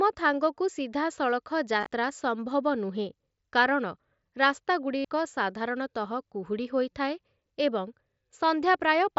ୟୁମଥାଙ୍ଗକୁ ସିଧାସଳଖ ଯାତ୍ରା ସମ୍ଭବ ନୁହେଁ କାରଣ ରାସ୍ତାଗୁଡ଼ିକ ସାଧାରଣତଃ କୁହୁଡ଼ି ହୋଇଥାଏ ଏବଂ ସନ୍ଧ୍ୟା ପ୍ରାୟ